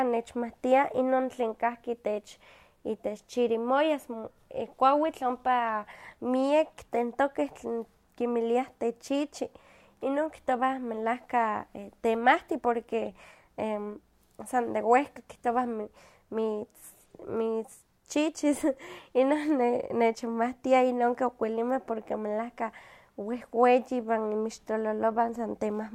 nechmawtia, inon tlen kahki itech- itech chirimoyas, mo- e- kuawitl ompa miak tentokeh tlen kimiliah techichi, inon kihtowah melahka temawtih porque san de wehka kihtowa mitzchichis, inon nechmawtiah inonkeh okuilinmeh porque melahka wehweyin, iwan inmixtololowan san